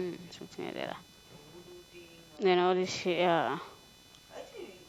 mm something like that lah and all these ya